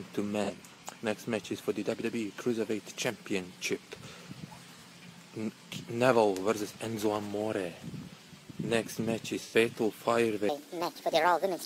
to man. Next match is for the WWE Cruiserweight Championship. N Neville versus Enzo Amore. Next match is Fatal Five-Way match for the Raw Women's